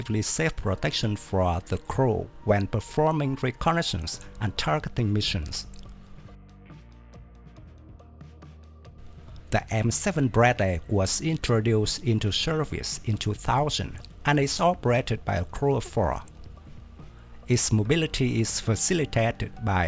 safe protection for the crew when performing reconnaissance and targeting missions. the M7 Bradley was introduced into service in 2000 and is operated by a crew of four. Its mobility is facilitated by